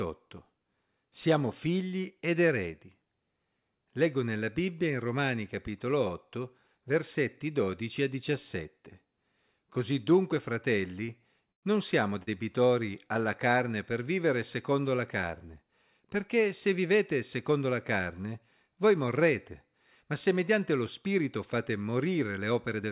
28. Siamo figli ed eredi. Leggo nella Bibbia in Romani capitolo 8, versetti 12 a 17. Così dunque, fratelli, non siamo debitori alla carne per vivere secondo la carne, perché se vivete secondo la carne, voi morrete, ma se mediante lo Spirito fate morire le opere del